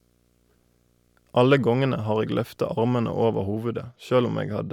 Alle gongene har eg løfta armane over hovudet, sjølv om eg hadde